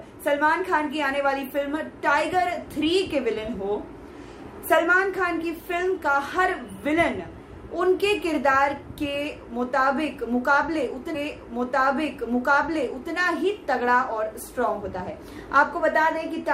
सलमान खान की आने वाली फिल्म टाइगर थ्री के विलन हो सलमान खान की फिल्म का हर विलन उनके किरदार के मुताबिक मुकाबले उतना ही तगड़ा और स्ट्रॉन्ग होता है आपको बता दें कि